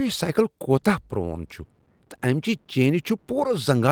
یہ سایكل كوتاہ پرون چھٗ تہٕ امِچہِ چینہِ چھٗ پوُرٕ زنگارٕ